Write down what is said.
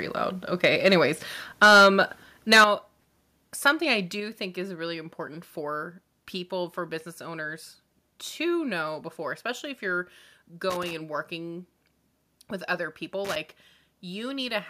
loud. Okay, anyways. Um now something I do think is really important for people for business owners to know before, especially if you're going and working with other people, like you need to